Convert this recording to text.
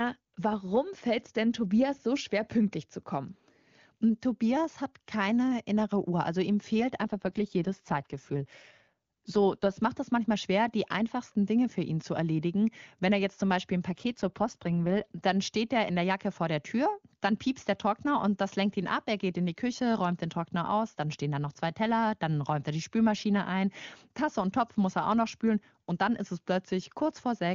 warum fällt es denn Tobias so schwer, pünktlich zu kommen? Hm, Tobias hat keine innere Uhr, also ihm fehlt einfach wirklich jedes Zeitgefühl. So, das macht es manchmal schwer, die einfachsten Dinge für ihn zu erledigen. Wenn er jetzt zum Beispiel ein Paket zur Post bringen will, dann steht er in der Jacke vor der Tür, dann piepst der Trockner und das lenkt ihn ab. Er geht in die Küche, räumt den Trockner aus, dann stehen da noch zwei Teller, dann räumt er die Spülmaschine ein, Tasse und Topf muss er auch noch spülen und dann ist es plötzlich kurz vor